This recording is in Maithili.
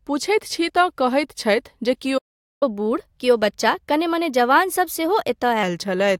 पुछैत छी तँ कहैत छथि जे केओ बुढ़ केओ बच्चा कने मने जवानसब सेहो एतय आयल छलथि।